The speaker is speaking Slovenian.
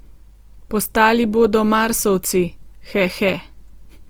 Postali bodo marsovci, he he.